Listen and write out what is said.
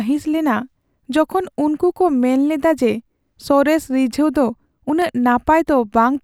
ᱠᱟᱺᱦᱤᱥ ᱞᱮᱱᱟ ᱡᱚᱠᱷᱚᱱ ᱩᱱᱠᱩ ᱠᱚ ᱢᱮᱱ ᱞᱮᱫᱟ ᱡᱮ ᱥᱚᱨᱮᱥ ᱨᱤᱡᱷᱟᱹᱣ ᱫᱚ ᱩᱱᱟᱹᱜ ᱱᱟᱯᱟᱭ ᱫᱚ ᱵᱟᱝ